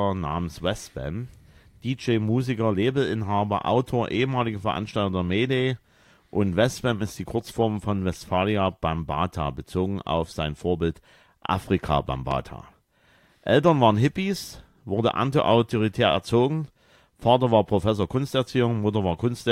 namens Westbam. DJ, Musiker, Labelinhaber, Autor, ehemaliger Veranstalter der Mede. und Westbam ist die Kurzform von Westfalia Bambata, bezogen auf sein Vorbild Afrika Bambata. Eltern waren Hippies, wurde antiautoritär erzogen. Vater war Professor Kunsterziehung, Mutter war